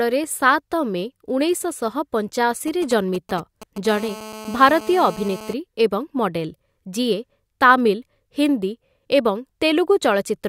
ସାତ ମେ ଉଣେଇଶଶହ ପଞ୍ଚାଅଶୀରେ ଜନ୍ମିତ ଜଣେ ଭାରତୀୟ ଅଭିନେତ୍ରୀ ଏବଂ ମଡେଲ, ଯିଏ ତାମିଲ, ହିନ୍ଦୀ ଏବଂ ତେଲୁଗୁ ଚଳଚ୍ଚିତ୍ରରେ